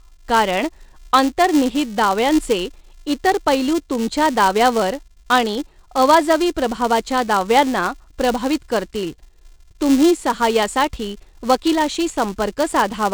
कारण अंतर्निहित दाव्यांचे इतर पैलू तुमच्या दाव्यावर आणि अवाजवी प्रभावाच्या दाव्यांना प्रभावित करतील, तुम्ही सहाय्यासाठी वकीलाशी संपर्क साधावा.